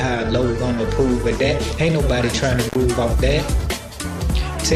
high low gonna prove it that. Ain't nobody trying to groove off that. Tell